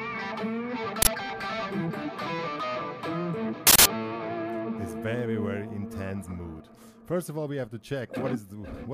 very, very intense mood. First of all, we have to check what is the, what